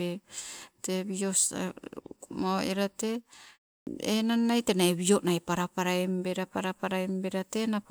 tee wio sa mo ela te enangnai tenia io para paraimbela, para paraimbela te napo